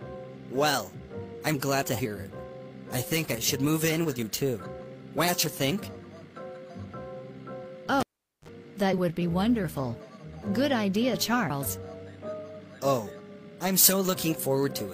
Well, I'm glad to hear it. I think I should move in with you too. What you think? Oh, that would be wonderful. Good idea, Charles. Oh, I'm so looking forward to